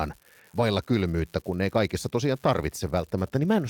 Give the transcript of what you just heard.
vailla kylmyyttä, kun ei kaikissa tosiaan tarvitse välttämättä, niin mä en ole